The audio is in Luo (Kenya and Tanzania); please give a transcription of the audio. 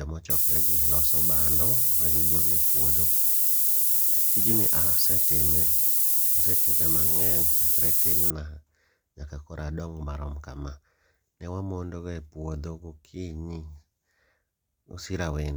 jomachokre gi loso bando ma gigole puodho. Tijni asetime, asetime mang'eny chakre tin na nyako koro adong marom kama. Ne wamondoga e puodho gokinyi osirawende,